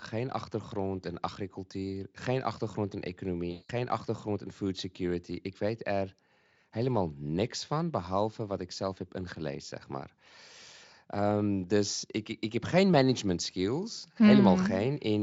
geen achtergrond in agricultuur, geen achtergrond in economie, geen achtergrond in food security. Ik weet er helemaal niks van, behalve wat ik zelf heb ingelezen, zeg maar. Ehm, dus ik, ik heb geen management skills, hmm. helemaal geen, in